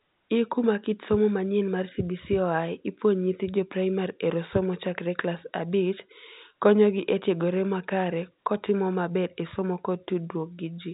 E (IB) kuma kit somo manyien mar CBC oae, ipuonj nyithi joprimar hero somo chakre klas abich. Konyo gi e tiegore makare ko timo maber e somo kod tudruok gi ji.